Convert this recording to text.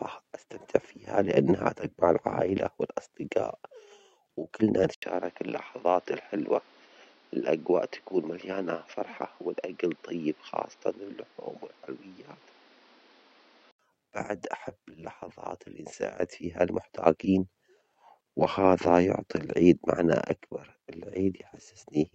أستمتع فيها لأنها تجمع العائلة والأصدجاء وكلنا نتشارك اللحظات الحلوة، الأجواء تكون مليانة فرحة والأكل طيب خاصة اللحوم والحلويات، بعد أحب اللحظات اللي نساعد فيها المحتاجين، وهذا يعطي العيد معنى أكبر، العيد يحسسني